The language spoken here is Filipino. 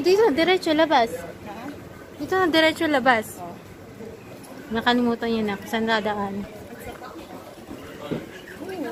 dito, diretso labas. Ito na diretso labas. Oh. Nakalimutan niya na. Saan dadaan?